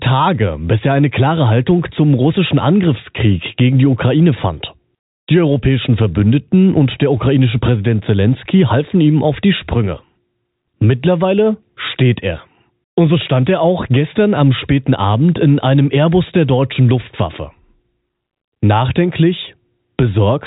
Tage, bis er eine klare Haltung zum russischen Angriffskrieg gegen die Ukraine fand. Die europäischen Verbündeten und der ukrainische Präsident Zelensky halfen ihm auf die Sprünge. Mittlerweile steht er. Und so stand er auch gestern am späten Abend in einem Airbus der deutschen Luftwaffe. Nachdenklich, besorgt,